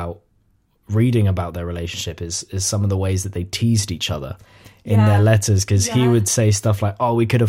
reading about their relationship is is some of the ways that they teased each other in yeah. their letters because yeah. he would say stuff like, "Oh, we could have